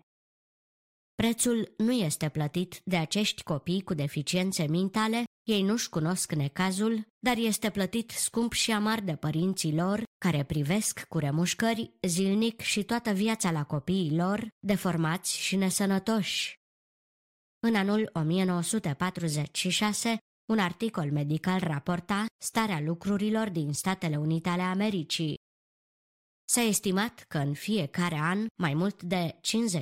Prețul nu este plătit de acești copii cu deficiențe mentale, ei nu-și cunosc necazul, dar este plătit scump și amar de părinții lor, care privesc cu remușcări zilnic și toată viața la copiii lor, deformați și nesănătoși. În anul 1946, un articol medical raporta starea lucrurilor din Statele Unite ale Americii. S-a estimat că în fiecare an mai mult de